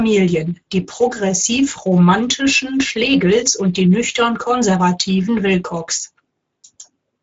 Familien: die progressiv-romantischen Schlegels und die nüchtern-konservativen Wilcox'.